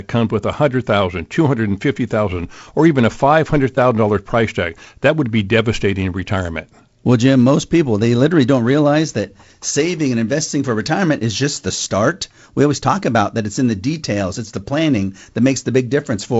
that comes with a hundred thousand, two hundred and fifty thousand, or even a $500,000 price tag. That would be devastating in retirement. Well, Jim, most people, they literally don't realize that saving and investing for retirement is just the start. We always talk about that it's in the details, it's the planning that makes the big difference